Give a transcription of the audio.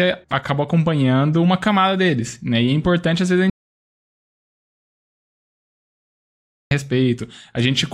você acaba acompanhando uma camada deles, né? E é importante às vezes a gente respeito, a gente